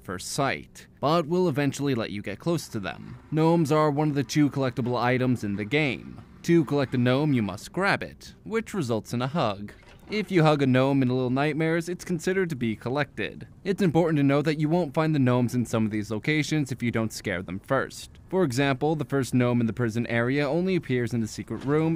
first sight, but will eventually let you get close to them. Nomes are one of the two collectible items in the game. To collect a nome, you must grab it, which results in a hug. If you hug a nome in Little Nightmares, it's considered to be collected. It's important to know that you won't find the nomes in some of these locations if you don't scare them first. For example, the first nome in the prison area only appears in the secret room